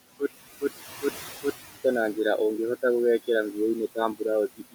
na njĩra ũngĩhota gũgekĩra ngũoinĩ ta blaũthi